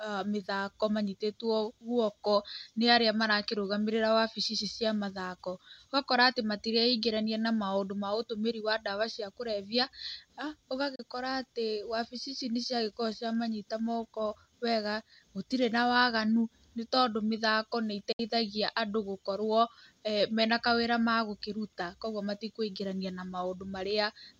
mĩthako manyitĩtwo guoko nĩ arĩa marakĩrũgamĩrĩra wabici ici cia mathako. Ũgakora atĩ matireingĩrania na maũndũ ma ũtũmĩri wa ndawa cia kũrebia. Ũgagĩkora atĩ wabici ici nĩ ciagĩkorwo cia manyita moko wega, gũtirĩ na waganu, nĩtondũ mĩthako nĩ ĩteithagia andũ gũkorwo mena kawĩra magũkĩruta. Koguo matikwĩingĩrania na maũndũ marĩa